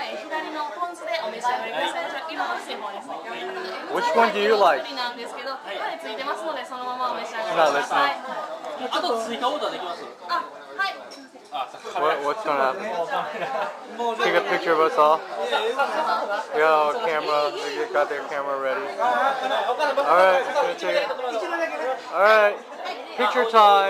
え左のポン酢でお召し上がりください。色の薄い方です。Which one do you like? なんですけど、色についてますので、そのままお召し上がりください。と追加オーダーできますあ、はい。Ah, what's gonna happen? Take a picture of us all. Yo, camera. We got their camera ready. Alright, Alright, picture time